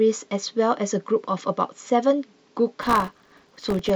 as well as a group of about seven Gurkha soldiers